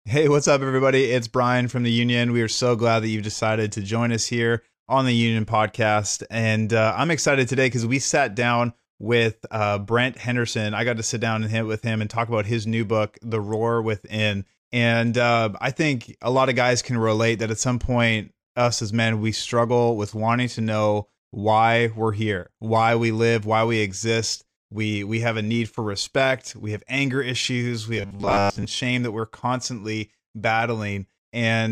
Hey, what's up, everybody? It's Brian from the Union. We are so glad that you've decided to join us here on the Union Podcast. And uh, I'm excited today because we sat down with uh, Brent Henderson. I got to sit down and hit with him and talk about his new book, The Roar Within. And uh, I think a lot of guys can relate that at some point, us as men, we struggle with wanting to know why we're here, why we live, why we exist we we have a need for respect we have anger issues we have lust and shame that we're constantly battling and